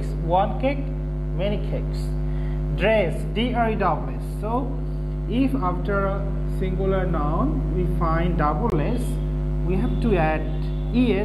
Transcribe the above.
One cake, many cakes. Dress, D-R-E-S. So, if after a singular noun we find double S, we have to add ES